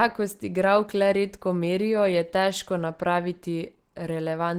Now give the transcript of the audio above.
jakost igralk le redko merijo, je težko napraviti relevantno